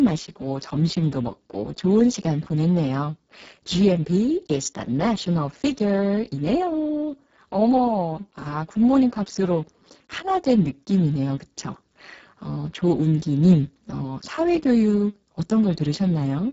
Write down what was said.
마시고 점심도 먹고 좋은 시간 보냈네요. GMP is the national figure 이네요. 어머, 아, 굿모닝 팝스로 하나 된 느낌이네요. 그쵸? 어, 조운기님, 어, 사회교육 어떤 걸 들으셨나요?